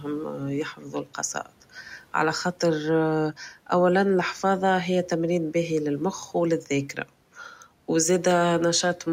انهم يحفظو القصائد على خاطر اولا الحفاظة هي تمرين باهي للمخ و للذاكرة و زادا نشاط